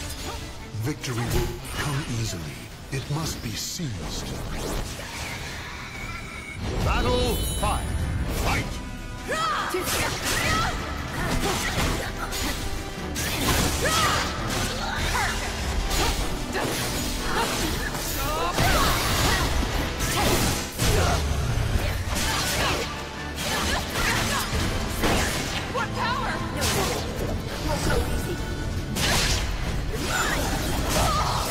easily. It must be seized. Battle 5. Fight! Perfect.